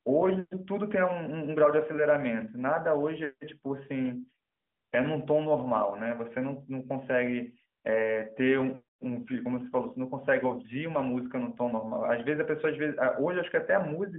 hoje tudo tem um, um um grau de aceleramento. Nada hoje é tipo assim, é num tom normal, né? Você não, não consegue é, ter um, um, vi- como você falou, você não consegue ouvir uma música num tom normal. Às vezes a pessoa, às vezes, ah, hoje acho que até a música